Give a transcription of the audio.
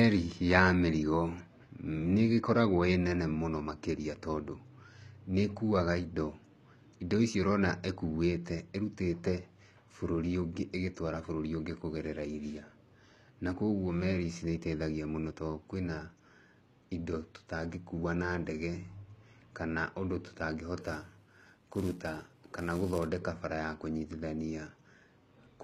Meri ya mĩrigo, nĩ ĩgĩkoragwo ĩĩ nene mũno makĩrĩa tondũ nĩ ĩkuaga indo. Indo ici ũrona ĩkuĩte ĩrutĩte bũrũri ũngĩ ĩgĩtwara bũrũri ũngĩ kũgerera iria. Na koguo meri ici nĩ iteithagia mũno tondũ kwĩna indo tũtangĩkuwa na ndege kana indo tũtangĩhota kũrũta, kana gũthondeka bara ya kũnyitithania